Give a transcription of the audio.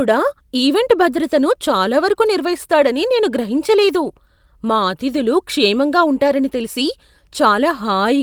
కూడా ఈవెంట్ భద్రతను చాలా వరకు నిర్వహిస్తాడని నేను గ్రహించలేదు! మా అతిథులు క్షేమంగా ఉంటారని తెలిసి చాలా హాయిగా